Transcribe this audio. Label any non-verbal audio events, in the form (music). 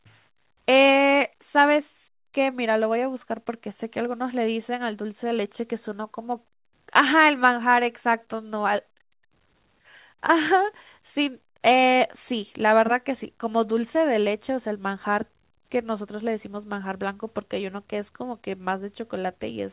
Eh, ¿sabes qué? Mira, lo voy a buscar porque sé que algunos le dicen al dulce de leche que es como... Ajá, el manjar exacto, no al... (laughs) Ajá, sí, eh, sí, la verdad que sí. Como dulce de leche, o sea, el manjar que nosotros le decimos manjar blanco porque hay uno que es como que más de chocolate y